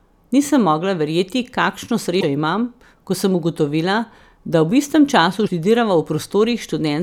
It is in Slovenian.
Nisem mogla verjeti, kakšno srečo imam, ko sem ugotovila, da ob istem času študirava v prostorih študentske